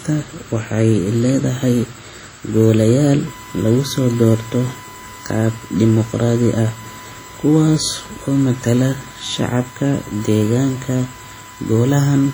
waxay leedahay golayaal lagu soo doorto qaab dimoqraadi ah kuwaas oo matala shacabka deegaanka. Golahan